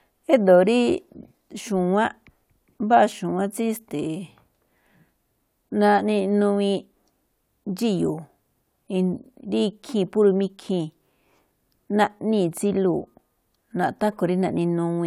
Édo̱ rí xu̱wánꞌ, mbáa xu̱wánꞌ tsí esteeꞌ, naꞌne nuwiin dxíyu̱u̱ rí púro̱ máꞌ ikhii̱n, naꞌnii̱ tsiluu̱, naꞌthán rúꞌkhue̱n rí naꞌne nuwii̱nꞌ,